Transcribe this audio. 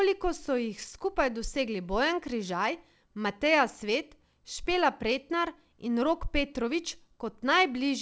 toliko so jih skupaj dosegli Bojan Križaj, Mateja Svet, Špela Pretnar in Rok Petrovič kot najbližji